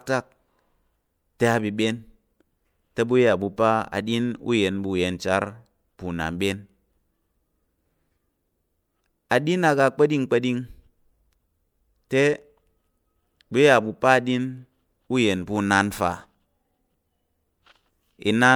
kpaktak te a byebyen te ɓu iya ɓu pa aɗin uyen ɓu uyenchar pa̱ unanbyen aɗin aga kpa̱ɗingkpa̱ɗing te ɓu iya ɓu pa aɗin uyen pa̱ unanfa, inan